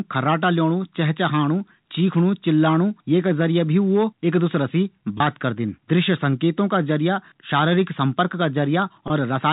खर्राटा लेणु, चहचहाणु, चीखणु, चिल्लाणु, ये का जरिया भी ऊ एक दूसरा से बात करदिन। दृश्य संकेतों का जरिया, शारीरिक संकेतों का जरिया और रासायनिक